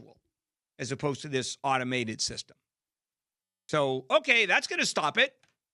as opposed to this automated system. So, okay, that's going to stop it.